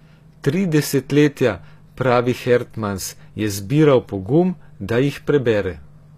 Tri desetletja, pravi Hertmans, je zbiral pogum, da jih prebere.